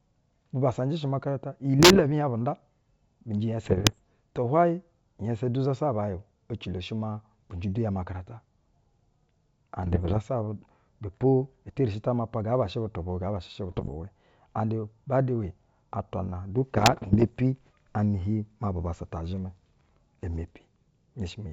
shɛ umakarata. Iyi elele abɛ hieƞbu nda, bɛ njɛ njɛsɛ ibɛ. To, hwayɛ, nyɛsɛ du zas aba ya o. Ecilo shɛ maa bɛ njɛ du umakarata. Andɛ bu zasa, ibɛ po iti eri shi ta mapa ga aba shɛ vutu bu wɛ ga aba shɛ shɛ butu bu wɛɛ. Andɛ, bayɛ de we atwa na du i mepi ani hiƞ maa bubassa ta zhɛmɛ e mepi. Nhenshi maa